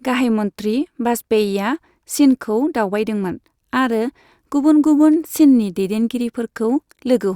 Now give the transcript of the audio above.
गाहाइ मन्थ्रि बाजपेयीया चिनखौ दावबायदोंमोन आरो गुबुन गुबुन चिननि दैदेनगिरिफोरखौ लोगो